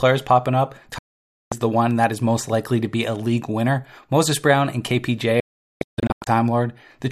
players popping up, Time is the one that is most likely to be a league winner. Moses Brown and KPJ are nice, but they're not Time Lord. The